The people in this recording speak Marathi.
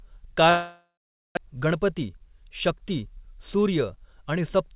गणपती, शक्ती, सूर्य आणि सप्त